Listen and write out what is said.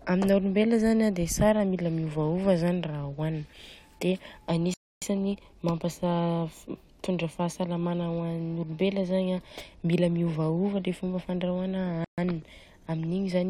Aminahy olombelona zany an dia tsara mila miovaova zany raha ohanina. Dia agnisany mampasa mitondra fahasalama ho any olombelona zani a, mila miovaova le fomba fandrahôana hanina. Amin'igny zany